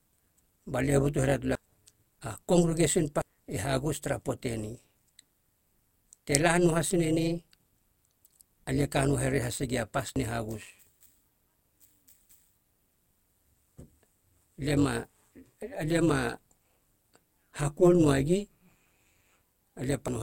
balie butu here talaguma a congregesin i hagus tara poate ni, te lanuahasine ni alie kanua here hasegia pasta ni hagus. liema aliema hakoul noagi lie